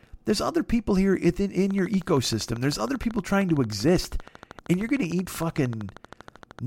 There's other people here within in your ecosystem. There's other people trying to exist, and you're gonna eat fucking